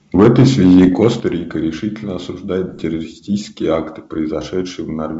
В этой связи Коста-Рика решительно осуждает террористические акты, произошедшие в Норвегии